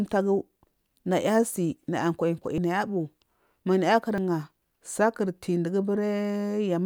tagu naya asi nayi kwayi kway naya abuwu manaya ahura ha su duguburi